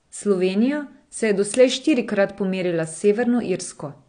Slovenija se je doslej štirikrat pomerila s Severno Irsko.